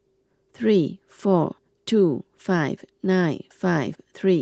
three four two five nine five three